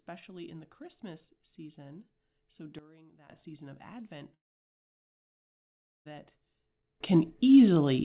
especially in the Christmas season, so during that season of Advent, that can easily